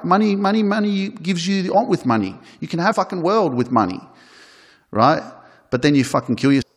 Money, money, money gives you the want with money. You can have fucking world with money, right? But then you fucking kill